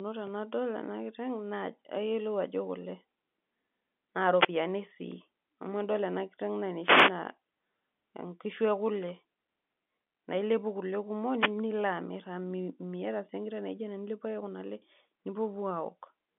tenadol ena kiteng naa ayiolou ajo kule naa ropiyiani sii amu tenadol ena kiteng naa inoshi naa inkishu ekule nailepu kule kumok lino amir amu miata sii enkiteng naaijio ena nipuopuo aaok